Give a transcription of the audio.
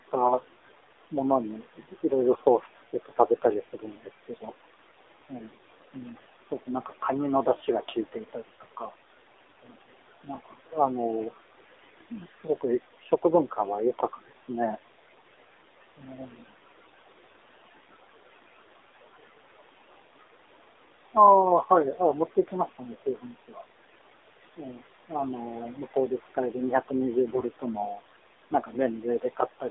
たものにいろいろソースつけて食べたりするんですけど、ええ、うん、すごくなんかカニの出汁が効いていたりとか、うん、なんか、あの、すごく食文化は豊かですね。うん、ああ、はい、あ、持ってきましたね、炊飯器は。うん、あの、向こうで使える220ボルトの、なんか免税で買った